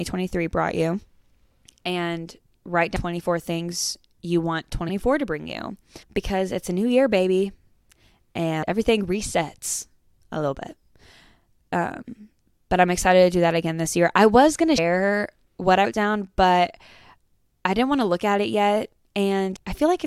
2023 brought you and write 24 things you want 2024 to bring you because it's a new year, baby, and everything resets a little bit. Um, but I'm excited to do that again this year. I was going to share what I wrote down, but I didn't want to look at it yet and I feel like